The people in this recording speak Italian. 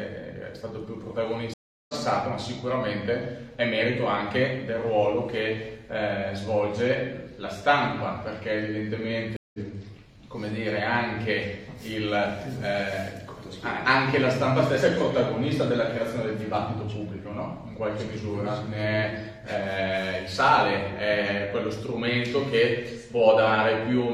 che, è stato più protagonista passato, ma sicuramente è merito anche del ruolo che eh, svolge la stampa, perché evidentemente, come dire, anche, il, eh, anche la stampa stessa è protagonista della creazione del dibattito pubblico, no? in qualche misura. Ne, eh, il sale è quello strumento che può dare più o